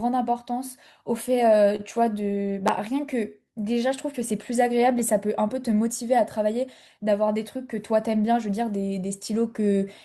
grande importance au fait, euh, tu vois, de... Bah, rien que... Déjà, je trouve que c'est plus agréable et ça peut un peu te motiver à travailler, d'avoir des trucs que toi, t'aimes bien, je veux dire, des, des stylos que,